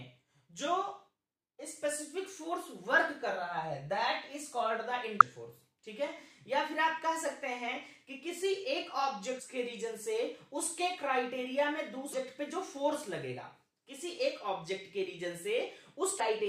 जो specific force work कर रहा है that is called the force ठीक है या फिर आप कह सकते हैं कि किसी एक ऑब्जेक्ट के रीजन से उसके क्राइटेरिया में दूसरे ऑब्जेक्ट पे जो फोर्स लगेगा किसी एक ऑब्जेक्ट के रीजन से उसकी क्राइटेरिया